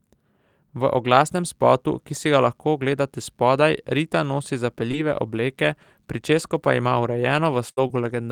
V oglasnem spotu, ki si ga lahko ogledate spodaj, Rita nosi zapeljive obleke, pričesko pa ima urejeno v slogu